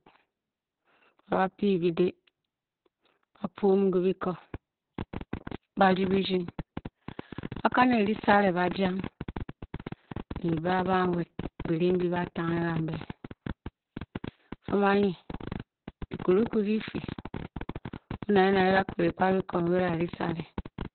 ba bà pei byidê ba- pwo omu ke bíkò bà- ndi binding, ba-kan e-ri sane ba tanghe gambé film anyi. diku rukwie dyifui byi wped e-kpa biko mbyi o-da ri sare